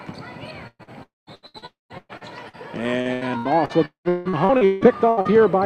And Moss looked over for Mahoney. It's picked off here by